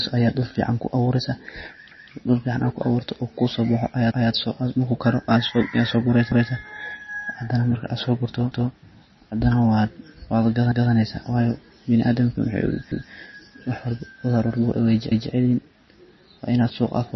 Aya sufican u abuureeysah, dulka Aya ku abuureeysah marku kusobaxoo, marku garoh Aya so kureysah marka so Goortoh, handanah waGathaneysah wyo binaadam muhim wax walbo quuthar way jaceelyahin Ina marki